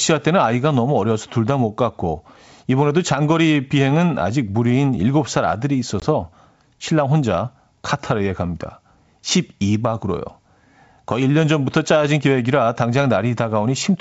러시아 때는 아이가 너무 어려서 둘 다 못 갔고 이번에도 장거리 비행은 아직 무리인 7살 아들이 있어서 신랑 혼자 카타르에 갑니다. 12박으로요. 거의 1년 전부터 짜진 계획이라 당장 날이 다가오니 심통이